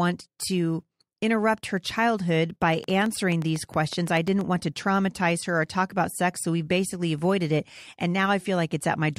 want to to interrupt her childhood by answering these questions. I didn't want to traumatize her or talk about sex, so we basically avoided it. And now I feel like it's at my